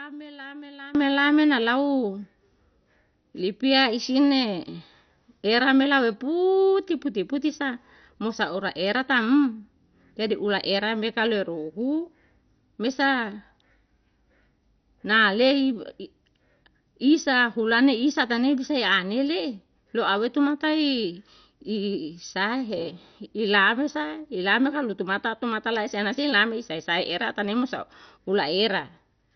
lame lame lame na lau lipia isi ne era mela we puti puti puti sa mosa ora era taa'm jadi ula era me kaleru hu mesa na'a lei isa hulane isa ta nei bisa e ane le'e lo awe tu mata i isa i he ilam sa ilam rolu tumata tumata lae ese ana se lam isa isae era ata nem so ula era